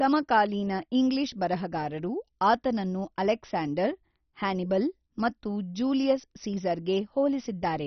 ಸಮಕಾಲೀನ ಇಂಗ್ಲಿಷ್ ಬರಹಗಾರರು ಆತನನ್ನು ಅಲೆಕ್ಸಾಂಡರ್, ಹ್ಯಾನಿಬಲ್ ಮತ್ತು ಜೂಲಿಯಸ್ ಸೀಸರ್‌ಗೆ ಹೋಲಿಸಿದ್ದಾರೆ.